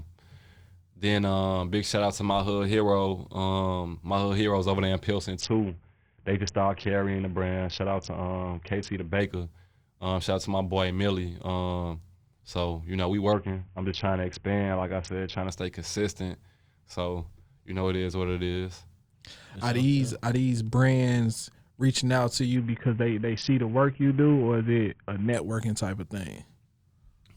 then um, big shout out to my hood hero. Um, my hood hero's over there in Pilsen too they just started carrying the brand. Shout out to um, Casey the Baker. Um, shout out to my boy Millie. Um, so you know we working. I'm just trying to expand, like I said, trying to stay consistent. So you know it is what it is. It's are these are these brands reaching out to you because they they see the work you do, or is it a networking type of thing?